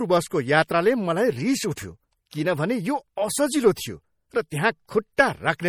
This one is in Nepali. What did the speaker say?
बसको यात्राले मलाई रिस उठ्यो किनभने यो असजिलो थियो र त्यहाँ खुट्टा राख्ने